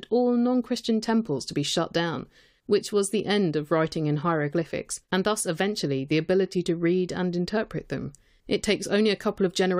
all non Christian temples to be shut down, which was the end of writing in hieroglyphics, and thus eventually the ability to read and interpret them. It takes only a couple of